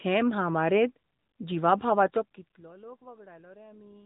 हे म्हामारेंत जिवाभावाचो कितलो लोक वगडायलो रे आमी!